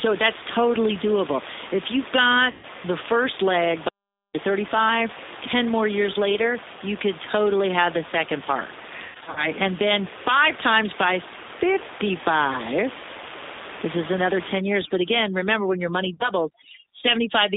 So that's totally doable. If you've got the first leg by you're 35, 10 more years later, you could totally have the second part. All right. And then five times by 55, which is another 10 years. But again, remember when your money doubles, 75